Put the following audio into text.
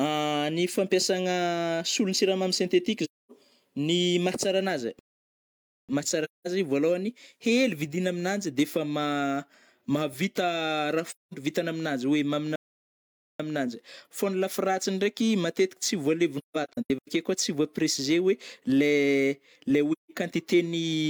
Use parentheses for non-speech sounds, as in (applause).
(hesitation) Ny fampiasagna solon-tsiramamy sentetiky ny (hesitation) mahatsara anazy ai, mahatsara anazy vôlôhany, hely vidina aminanjy defa ma-mahavita ra fôntro vitany aminazy oe maminy aminanjy, fô ny lafiratsiny ndraiky matetiky tsy voaleviny vatagna, de avake koa tsy vo préciser oe lai-lai oe quantité ny